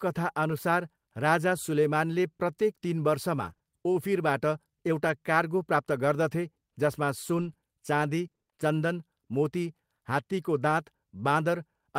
दन्त्यकथाअनुसार, राजा सुलेमानले प्रत्येक तिन वर्षमा ओफिरबाट एउटा कार्गो प्राप्त गर्दथे जसमा सुन, चाँदी, चन्दन, मोती, हात्तीको दाँत, बाँदर